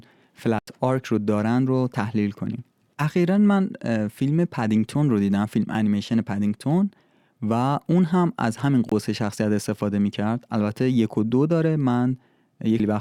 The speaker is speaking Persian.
فلت آرک رو دارن رو تحلیل کنیم اخیرا من فیلم پدینگتون رو دیدم فیلم انیمیشن پدینگتون و اون هم از همین قوس شخصیت استفاده میکرد البته یک و دو داره من یکش خیلی وقت